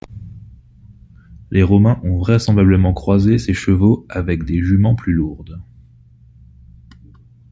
Les Romains ont vraisemblablement croisé ces chevaux avec des juments plus lourdes.